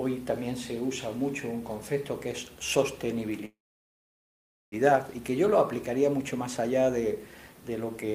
Hoy también se usa mucho un concepto que es sostenibilidad y que yo lo aplicaría mucho más allá de, lo